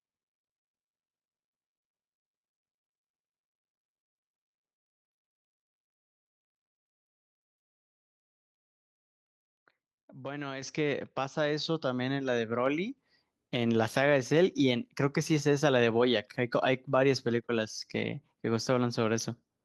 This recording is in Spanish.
Bueno, es que pasa eso también en la de Broly, en la saga de Cell y en, creo que sí es esa la de Boyac. Hay, co- hay varias películas que, que justo hablan sobre eso.